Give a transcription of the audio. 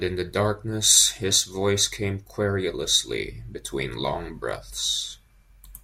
in the darkness his voice came querulously between long breaths.